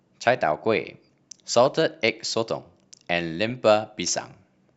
Chai Tow Kway Salted Egg Sotong and Lemper Pisang